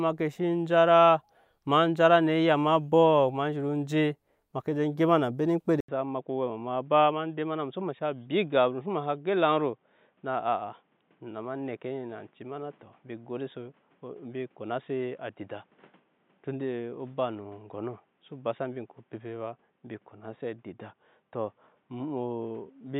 ma ke sen jara ma jara ne yama abɔk ma zhuru je ma ke je gema na mbe ekpede sa makpa owɛma ma ba ma de na mu xso masha bii egap mu xso masha go elaŋ ro a na aa a na ma nɛke ni nanci ma na to mbi godese embi konase adida tunda o ba no oŋgɔnɔ xso ba sa mbi oŋke bebet ba mbi konase adida tɔ embi